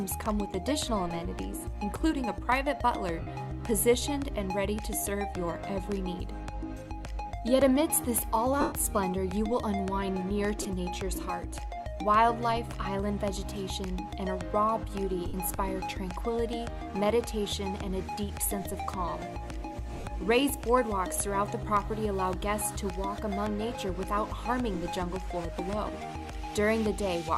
come with additional amenities, including a private butler positioned and ready to serve your every need. Yet amidst this all-out splendor, you will unwind near to nature's heart. Wildlife, island vegetation, and a raw beauty inspire tranquility, meditation, and a deep sense of calm. Raised boardwalks throughout the property allow guests to walk among nature without harming the jungle floor below. During the day,